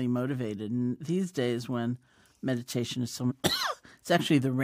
motivated and these days when meditation is so much it's actually the